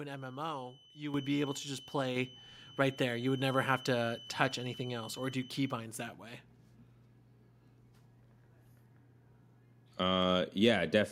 an MMO, you would be able to just play right there. You would never have to touch anything else or do keybinds that way. Uh, yeah, definitely.